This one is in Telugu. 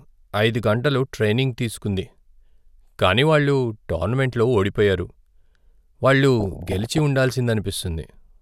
ఐదు గంటలు ట్రైనింగ్ తీసుకుంది, కానీ వాళ్ళు టోర్నమెంట్లో ఓడిపోయారు. వాళ్ళు గెలిచి ఉండాల్సిందనిపిస్తుంది.